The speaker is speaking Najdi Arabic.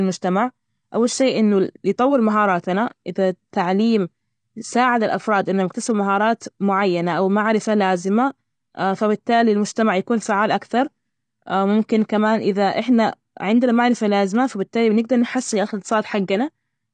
للمجتمع، أول شي إنه يطور مهاراتنا، إذا التعليم ساعد الأفراد، إنهم يكتسبوا مهارات معينة أو معرفة لازمة، فبالتالي المجتمع يكون فعال أكثر، ممكن كمان إذا إحنا عندنا معرفة لازمة، فبالتالي نجدر نحسن يا أخي الاتصال حجنا،